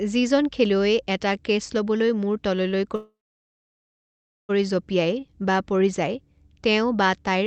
যিজন খেলুৱৈয়ে এটা কে'ছ লবলৈ মূৰ তললৈ কৰি জঁপিয়াই বা পৰি যায় তেওঁ বা তাইৰ